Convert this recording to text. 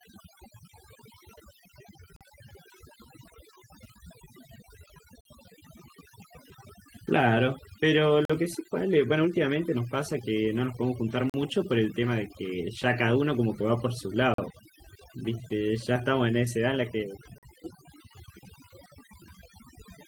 Claro, pero lo que sí, ponele, bueno, últimamente nos pasa que no nos podemos juntar mucho por el tema de que ya cada uno como que va por su lado. Viste, ya estamos en esa edad en la que